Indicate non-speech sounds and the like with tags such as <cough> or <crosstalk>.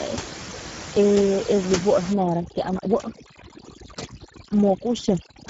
e <hesitation> e re lí fó’ re jmⱥⱥra kiä’na uɇ´’ ‘mo kü xö